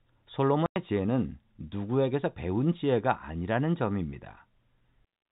솔로몬의 지혜는 누구에게서 배운 지혜가 아니라는 점입니다.